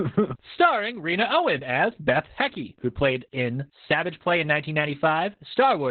Starring Rena Owen as Beth Heke, who played in Savage Play in 1995, Star Wars